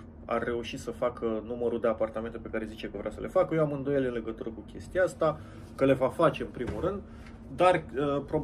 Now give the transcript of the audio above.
ar reuși să facă numărul de apartamente pe care zice că vrea să le facă. Eu am îndoiele în legătură cu chestia asta, că le va face în primul rând, dar uh,